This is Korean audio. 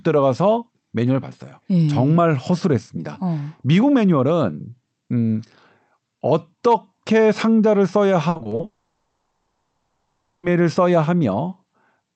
들어가서 매뉴얼 봤어요. 네. 정말 허술했습니다. 어. 미국 매뉴얼은 음, 어떻게 상자를 써야 하고 냉매를 써야 하며